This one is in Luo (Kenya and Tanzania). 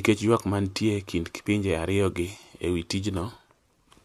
nikech ywak ma nitie e kind pinje ariyogi e wi tichno.